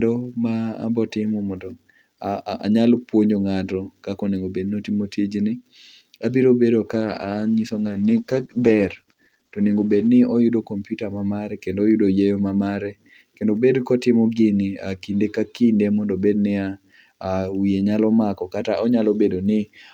mabiro timo mondo anyal puonjo ng'ato en kaka onego bed ni otimo tijni. Abiro bedo kanyiso ng'ani ni kaber to onego bed ni oyudo kompiuta mamare kendo oyudo oyieyo mamare kendo obed kotimo gini kinde ka kinde mondo obed nia wiye nyalo mako kata onyalo bedo